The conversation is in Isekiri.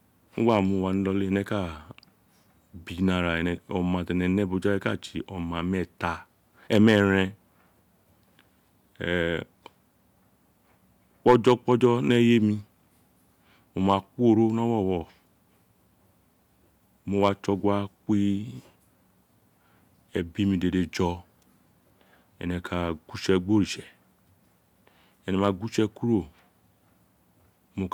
mo gba mu wa ni iloli ene ka bi ni ara ene oma ti ene ne boja we ka tse oma meet ee oma meeren ee kpojo kpojo ni eye mi mo ma ku oro ni owowo mo wa tse ogun ko eni mi dede jo ene ka gu wo itse kuro mo